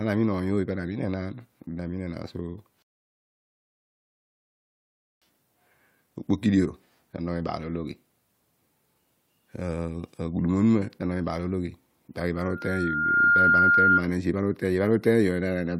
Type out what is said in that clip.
ana miin oiy ooy pana miin enaan so okpoki dio po bho na nogho mebaal ologhi aghudum ologhi, ibha ana uteiy o